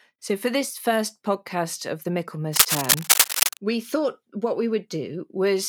So, for this first podcast of the Michaelmas term, we thought what we would do was